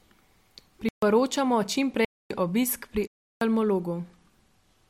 Priporočamo čimprejšnji obisk pri oftalmologu.